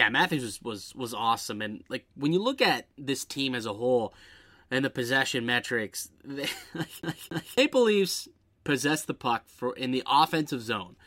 Matthews was, was was awesome, and like when you look at this team as a whole and the possession metrics. They, like, Maple Leafs possessed the puck for in the offensive zone